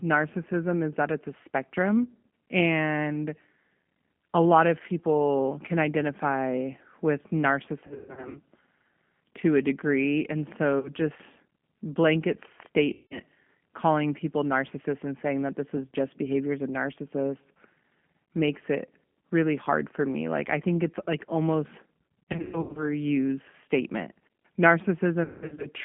narcissism is that it's a spectrum. And a lot of people can identify with narcissism to a degree. And so just blanket statement calling people narcissists and saying that this is just behaviors of narcissists makes it really hard for me. Like I think it's like almost an overused statement. Narcissism is a